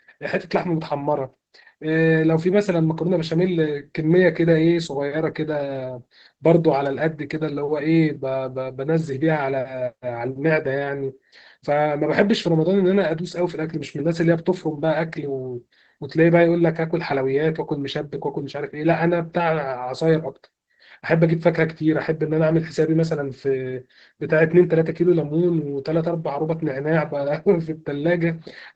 حته لحمه متحمره إيه لو في مثلا مكرونه بشاميل آه، كميه كده ايه صغيره كده برضو على القد كده اللي هو ايه ب- ب- بنزه بيها على على المعده يعني فما بحبش في رمضان ان انا ادوس قوي في الاكل مش من الناس اللي هي بتفرم بقى اكل و... وتلاقي بقى يقول لك اكل حلويات واكل مشبك واكل مش عارف ايه لا انا بتاع عصاير اكتر احب اجيب فاكهه كتير احب ان انا اعمل حسابي مثلا في بتاع 2 3 كيلو ليمون و3 4 ربط نعناع بقى في الثلاجه